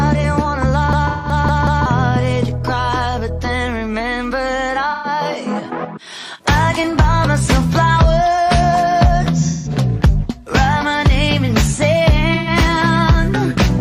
didn't wanna lie. Started to cry, but then.